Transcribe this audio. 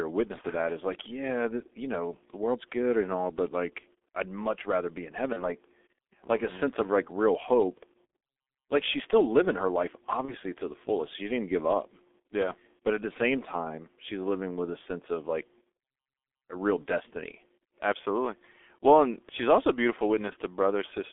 a witness of that. Is like, yeah, the, you know, the world's good and all, but like, I'd much rather be in heaven. Like, like mm-hmm. a sense of like real hope. Like she's still living her life, obviously to the fullest. She didn't give up. Yeah. But at the same time, she's living with a sense of like a real destiny. Absolutely. Well, and she's also a beautiful witness to brother sister